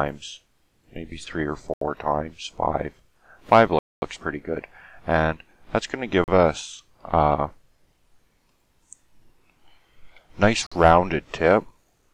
times, maybe three or four times, five. Five looks pretty good and that's going to give us a uh, nice rounded tip